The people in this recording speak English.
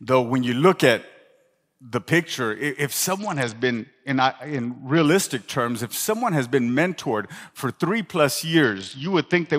though, when you look at the picture, if someone has been, in, in realistic terms, if someone has been mentored for three plus years, you would think they